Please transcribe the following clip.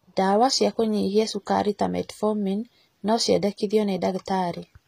Ndawa cia kũnyihia cukari ta metformin no ciendekithio nĩ ndagĩtarĩ.